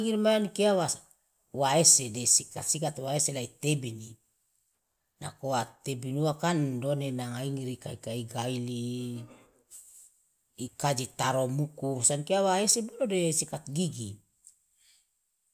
igiri mana ankia wa wa ese de sikat sikat wa ese la itebini nako wa tebinuwa kan done nanga ingiri ka kai gai- gaili ikaje taromuku so ankia wa ese bolo de sikat gigi.